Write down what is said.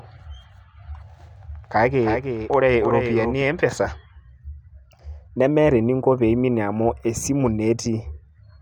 kake ore iropiyiani te empesa, nemeeta eninko pee minie amu esimu naa etii,